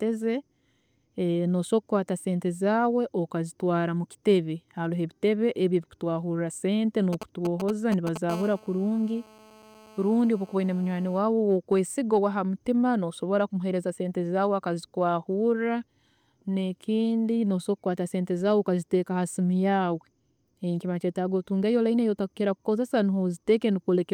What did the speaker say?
ze, nosobola kukwaata sente zaawe okuzitwaara mukitebe haroho ebitebe ebi ebikutwaahurra sente nokutwoohoza nibazaahurra kurungi rundi obu okuba oyine munywaani waawe owu okwesiga owahamutima nosobola kumuha sente zaawe akazikwaahurra nekindi nosobola kukwata sente zaawe okaziteeka ha simu yaawe, nikiba nikyetaaga otungeyo line eyi otakukira kukozesa niho oziteeke nikwe oreke